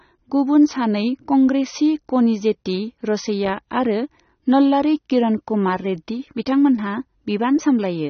गुबुन सानै कंग्रेसी क'निजेती र'सैया आरो नल्लारी किरण कुमार रेड्डी बिथांमोनहा बिबान सामलायो।